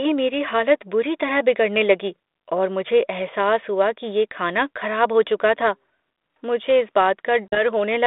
ही मेरी हालत बुरी तरह बिगड़ने लगी और मुझे एहसास हुआ कि ये खाना खराब हो चुका था। मुझे इस बात का डर होने